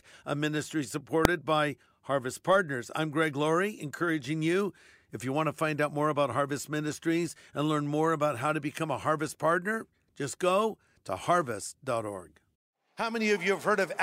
a ministry supported by Harvest Partners. I'm Greg Laurie, encouraging you. If you want to find out more about Harvest Ministries and learn more about how to become a Harvest Partner, just go to harvest.org. How many of you have heard of